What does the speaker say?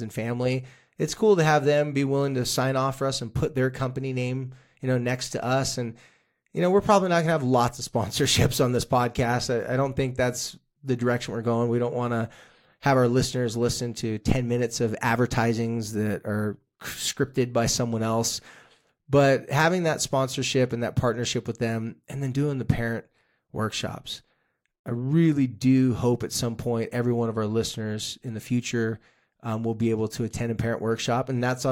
and family. It's cool to have them be willing to sign off for us and put their company name, you know, next to us. And, you know, we're probably not going to have lots of sponsorships on this podcast. I, I don't think that's the direction we're going. We don't want to have our listeners listen to 10 minutes of advertisings that are scripted by someone else. But having that sponsorship and that partnership with them and then doing the parent workshops. I really do hope at some point every one of our listeners in the future um, will be able to attend a parent workshop, and that's